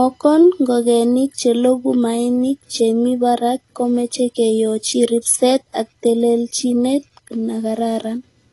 Simokon ngogenik che loguk mainik chemi barak komoche keyochi ribset ak telelchinet nakararan.